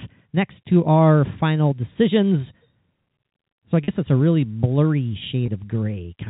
next to our final decisions. So I guess it's a really blurry shade of gray,